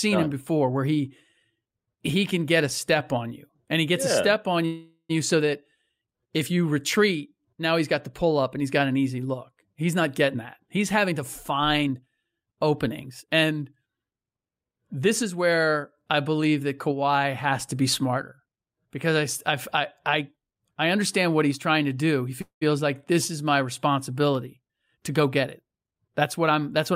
seen no. him before where he he can get a step on you, and he gets yeah. a step on you so that if you retreat, now he's got the pull up and he's got an easy look. He's not getting that. He's having to find openings, and this is where I believe that Kawhi has to be smarter because I, I, I, I understand what he's trying to do. He feels like this is my responsibility to go get it. That's what I'm, that's what